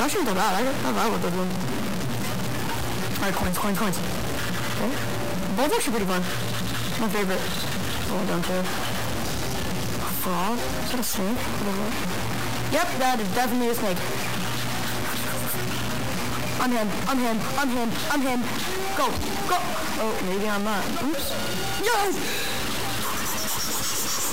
actually not that bad. I, got, I vibe with this one. Alright, coins, coins, coins. Okay. Ball's actually pretty fun. My favorite. I gum, too. A frog? Is that a snake? What is that? Yep, that is definitely a snake. I'm him. I'm him. I'm him. I'm him. Go. Go. Oh, maybe I'm not. Oops. Yes!